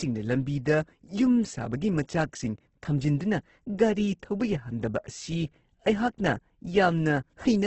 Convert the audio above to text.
ꯂꯝꯕꯤꯗ ꯌꯨꯝ ꯁꯥꯕꯒꯤ ꯃꯆꯥꯛꯁꯤꯡ ꯊꯝꯖꯤꯟꯗꯨꯅ ꯒꯥꯔꯤ ꯊꯧꯕ ꯌꯥꯍꯟꯗꯕ ꯑꯁꯤ ꯑꯩꯍꯥꯛꯅ ꯌꯥꯝꯅ